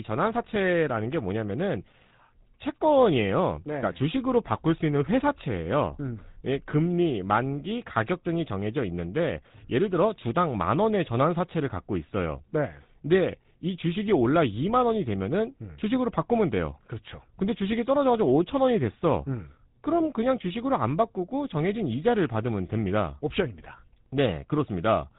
전환 사채라는 게 뭐냐면은 채권이에요. 네. 그러니까 주식으로 바꿀 수 있는 회사채예요. 음. 예, 금리, 만기, 가격 등이 정해져 있는데 예를 들어 주당 만 원의 전환사채를 갖고 있어요. 네. 근데 이 주식이 올라 2만 원이 되면은 음. 주식으로 바꾸면 돼요. 그렇죠. 근데 주식이 떨어져가지고 5천 원이 됐어. 음. 그럼 그냥 주식으로 안 바꾸고 정해진 이자를 받으면 됩니다. 옵션입니다. 네, 그렇습니다.